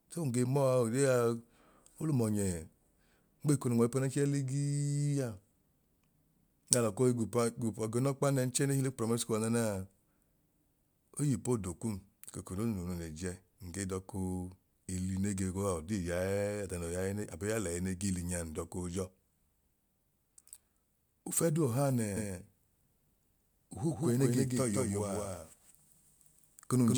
So nge mọọ a odee a olum ọnyẹ nme eko nun w'ọipẹnẹnchẹ ligii a n'alọ koi guunọkpa nẹnchẹ ne hi le ku primary school a naanaa oyi poodokum k'eko doodu nun le jẹ nge dọkoo ili ne ge gọa ọdii ya ẹẹ ọda noo ya ẹẹne abo yalẹẹ ne g'iili nyaa ndọkoo jọ. Ofiẹduu ọhaa nẹẹ, uhuku ẹne gei tọọ iyọbu a, eko nun